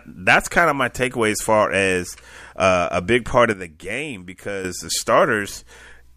that's kind of my takeaway as far as uh, a big part of the game because the starters,